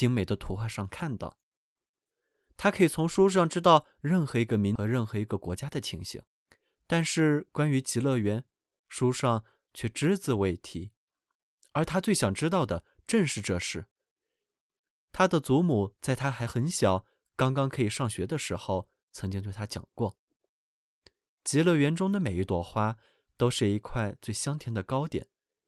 精美的图画上看到。他可以从书上知道任何一个民任何一个国家的情形，但是关于极乐园，书上却只字未提。而他最想知道的正是这事。他的祖母在他还很小。刚刚可以上学的时候，曾经对他讲过：极乐园中的每一朵花，都是一块最香甜的糕点；